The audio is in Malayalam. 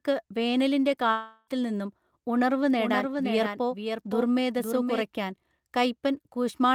വേനലിന്റെ കാഠിന്യത്തിൽനിന്നും ഉണർവു നേടാൻ വിയർപ്പോ ദുർമ്മേദസോ കുറയ്ക്കാൻ കയ്പൻ